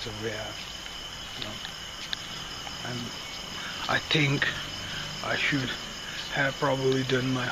somewhere, you know. And I think I should have probably done my